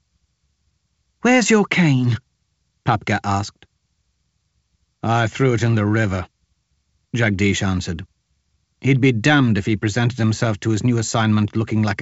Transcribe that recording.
Where's your cane? Pakpa asked. I threw it in the river, Jagdish answered. He'd be damned if he presented himself to his new assignment looking like